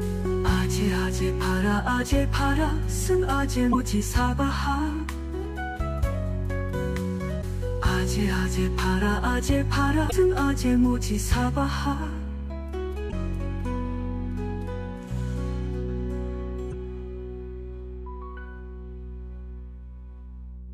아제 아제 파라 아제 파라 승 아제 모지 사바하 아제 아제 파라 아제 파라 승 아제 모지 사바하